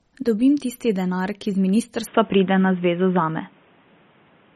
Dobim tisti denar, ki z ministrstva pride na zvezo zame.